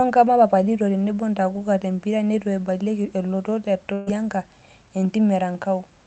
Nkama papalito tenebo Ntakuka tempira neitu eibalieki elotot e Toyianka entim Erankau